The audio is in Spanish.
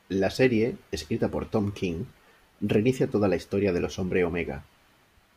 La serie, escrita por Tom King, reinicia toda la historia de los "Hombre Omega".